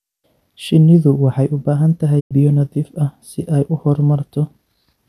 Shinnidu waxay u baahan tahay biyo nadiif ah si ay u horumarto.